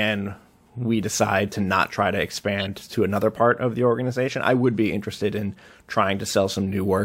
and we decide to not try to expand to another part of the organization, I would be interested in trying to sell some new work